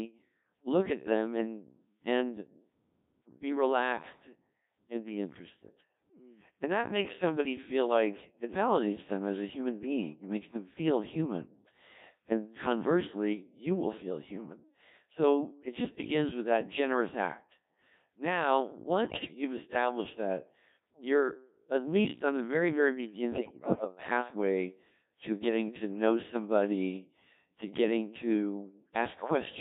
look at them and and be relaxed and be interested. Hmm. And that makes somebody feel like it validates them as a human being. It makes them feel human. And conversely, you will feel human. So it just begins with that generous act. Now, once you've established that, you're at least on the very, very beginning of the pathway to getting to know somebody, to getting to ask